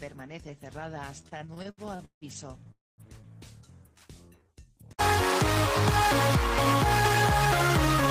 permanece cerrada hasta nuevo aviso.